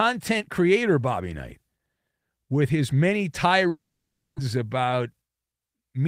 content creator, Bobby Knight, with his many tirades about